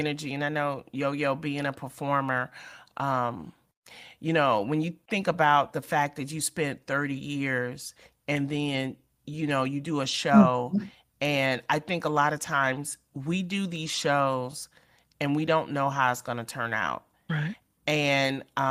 energy, and I know Yo Yo being a performer. Um, you know, when you think about the fact that you spent 30 years and then you know you do a show, mm-hmm. and I think a lot of times we do these shows and we don't know how it's going to turn out. Right. And